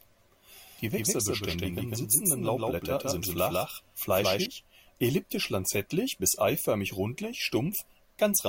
Die wechselständigen, sitzenden Laubblätter sind flach, fleischig, elliptisch-lanzettlich bis eiförmig-rundlich, stumpf,